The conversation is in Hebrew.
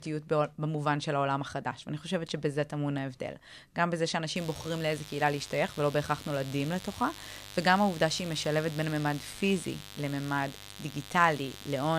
במובן של העולם החדש, ואני חושבת שבזה טמון ההבדל. גם בזה שאנשים בוחרים לאיזה קהילה להשתייך ולא בהכרח נולדים לתוכה, וגם העובדה שהיא משלבת בין ממד פיזי לממד דיגיטלי, לאונליין.